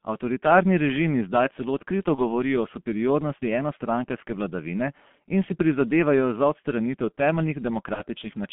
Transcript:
Avtoritarni režimi zdaj celo odkrito govorijo o superiornosti enostrankarske vladavine in si prizadevajo za odstranitev temeljnih demokratičnih